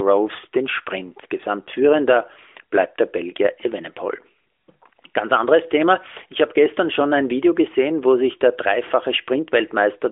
Groves den Sprint. Gesamtführender bleibt der Belgier Evenepoel. Ganz anderes Thema. Ich habe gestern schon ein Video gesehen, wo sich der dreifache Sprintweltmeister